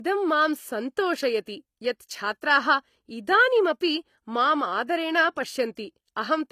इदं मां सन्तोषयति यत् छात्राः इदानीमपि माम् आदरेण पश्यन्ति, अहं